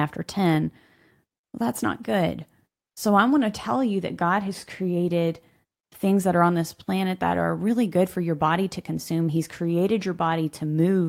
after 10, well that's not good. So I want to tell you that God has created things that are on this planet that are really good for your body to consume. He's created your body to move